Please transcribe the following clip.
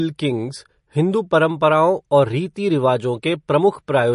हिल kings Hindu परंपराओं और रीति रिवाजों के प्रमुख प्रायोजक